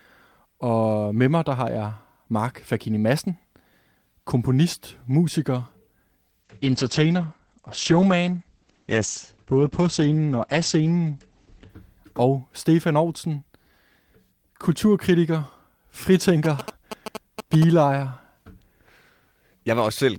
Og med mig, der har jeg Mark Fakini Madsen, komponist, musiker, entertainer og showman. Yes. Både på scenen og af scenen. Og Stefan Olsen, kulturkritiker, fritænker, bilejer. Jeg var også selv,